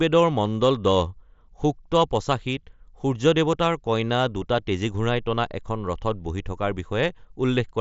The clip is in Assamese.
ঋগবেদৰ মণ্ডল ১০, সূক্ত ৮৫ত সূৰ্য দেৱতাৰ কইনা দুটা তেজী ঘোঁৰাই টনা এখন ৰথত বহি থকাৰ বিষয়ে উল্লেখ